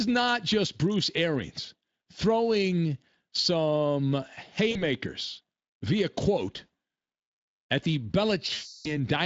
not just Bruce Arians throwing some haymakers via quote at the Belichickian